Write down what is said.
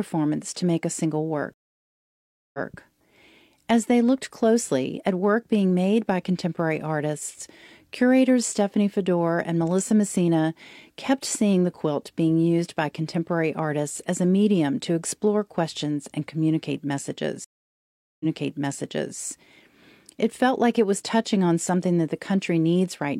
performance to make a single work. As they looked closely at work being made by contemporary artists, curators Stefanie Fedor and Melissa Messina kept seeing the quilt being used by contemporary artists as a medium to explore questions and communicate messages. It felt like it was touching on something that the country needs right